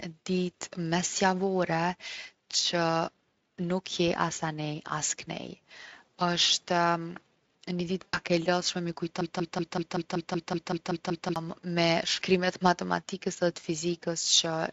ditë mes javore që nuk je as anej as knej. Osht ni ditë pak e lodhshme, mi kujton me shkrimet e matematikës edhe fizikës që